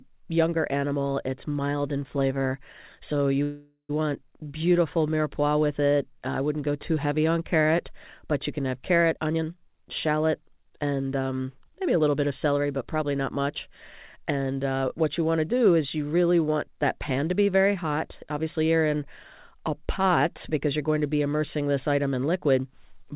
younger animal. It's mild in flavor. So you want beautiful mirepoix with it. I wouldn't go too heavy on carrot, but you can have carrot, onion, shallot, and um, maybe a little bit of celery, but probably not much. And uh, what you want to do is you really want that pan to be very hot. Obviously, you're in a pot because you're going to be immersing this item in liquid,